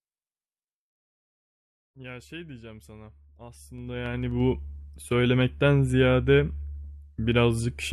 Ya şey diyeceğim sana. Aslında yani bu söylemekten ziyade birazcık